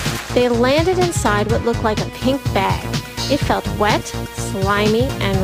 They landed inside what looked like a pink bag. It felt wet, slimy, and